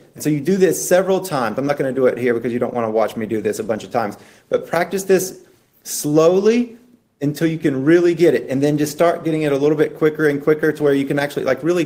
And so you do this several times. I'm not going to do it here because you don't want to watch me do this a bunch of times. But practice this slowly until you can really get it. And then just start getting it a little bit quicker and quicker to where you can actually like really